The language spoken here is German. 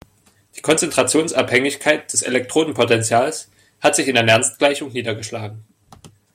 Die Konzentrationsabhängigkeit des Elektrodenpotentials hat sich in der Nernst-Gleichung niedergeschlagen.